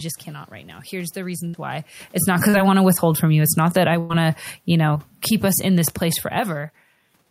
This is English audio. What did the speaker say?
just cannot right now here's the reasons why it's not because i want to withhold from you it's not that i want to you know keep us in this place forever